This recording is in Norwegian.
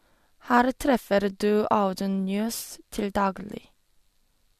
Her treffer du Audun Njøs til daglig.